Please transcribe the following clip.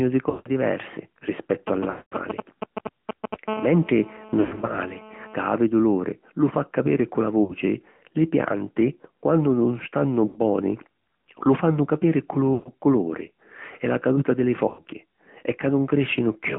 di cosi diversi rispettu a l’armali. Mentri 'n armalu ca havi duluri lu fa capiri cu la vuci, li pianti quannu nun stannu boni lu fannu capiri cu lu culuri e la caduta di li fogghi e ca nun crìscinu chiù.